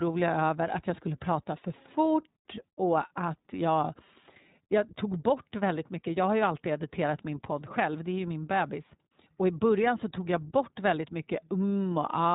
orolig över att jag skulle prata för fort och att jag jag tog bort väldigt mycket. Jag har ju alltid editerat min podd själv, det är ju min bebis. Och i början så tog jag bort väldigt mycket um och